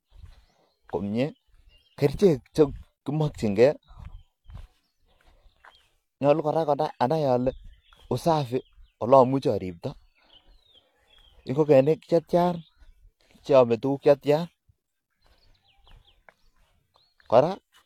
tililindo ak ngokenik chetya cheamei ki netya eng amitwokik, korik kwaak